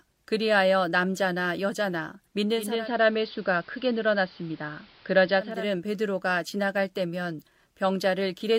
그리하여 남자나 여자나 믿는 사람의 수가 크게 늘어났습니다. 그러자 사람들은 베드로가 지나갈 때면 병자를 길에